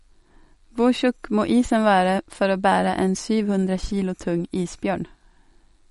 Hvor tjukk må isen være for å bære en 700 kilo tung isbjørn?